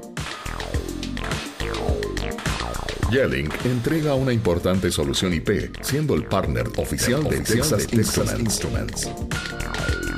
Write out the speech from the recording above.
Yelink entrega una importante solución IP, siendo el partner oficial de Texas Instruments.